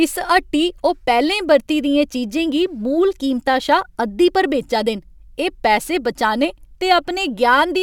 इस हट्टी ओह् पैह्लें बरती दियें चीजें गी मूल कीमता शा अद्धी पर बेचा दे न। एह् पैसे बचाने ते अपने ज्ञान दी